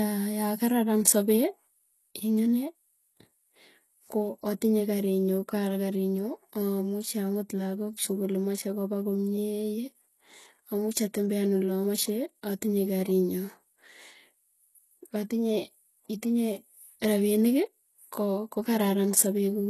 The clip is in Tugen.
Ya yakararan sapee, eng anee ko atinye karinyu kaal karii nyuu, amuchi amut lagookchu lemeche kopa komie. Amuchi atembean olamache atinye karinyu atinye itinye, rapiniki kokararan sapee